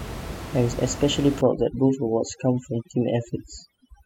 I am especially proud that both awards come from team efforts